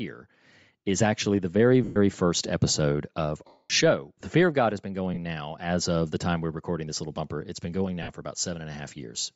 hear is actually the very, very first episode of show. The Fear of God has been going now, as of the time we're recording this little bumper, it's been going now for about seven and a half years,